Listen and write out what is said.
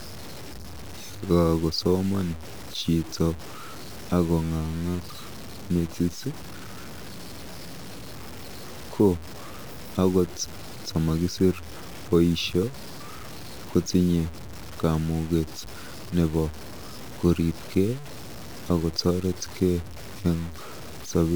Yekakosoman chito akong'ang'ak metit ko akot tamakisir boisio kotinye kamuket nebo koribkei akotoretkei eng sobeet.